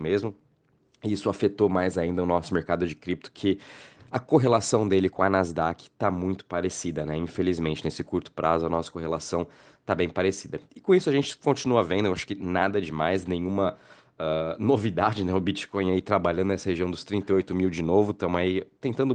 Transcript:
mesmo. E isso afetou mais ainda o nosso mercado de cripto, que a correlação dele com a Nasdaq está muito parecida, né? Infelizmente, nesse curto prazo, a nossa correlação está bem parecida. E com isso a gente continua vendo, eu acho que nada demais, nenhuma Uh, novidade, né? O Bitcoin aí trabalhando nessa região dos 38 mil de novo, estamos aí tentando